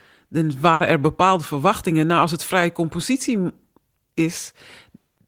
dan waren er bepaalde verwachtingen. Nou, als het vrije compositie is,